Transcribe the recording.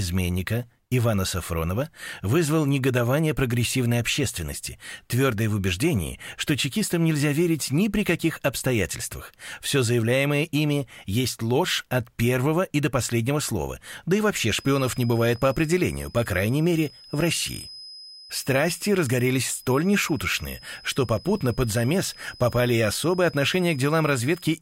изменника Ивана Сафронова, вызвал негодование прогрессивной общественности, твердое в убеждении, что чекистам нельзя верить ни при каких обстоятельствах. Все заявляемое ими есть ложь от первого и до последнего слова, да и вообще шпионов не бывает по определению, по крайней мере, в России. Страсти разгорелись столь нешуточные, что попутно под замес попали и особые отношения к делам разведки и